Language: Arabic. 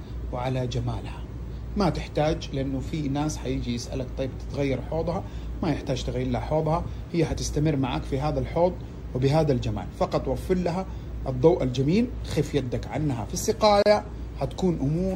وعلى جمالها ما تحتاج لانه في ناس حيجي يسالك طيب تتغير حوضها ما يحتاج تغير لها حوضها هي حتستمر معك في هذا الحوض وبهذا الجمال فقط وفر لها الضوء الجميل خف يدك عنها في السقاية حتكون أمورها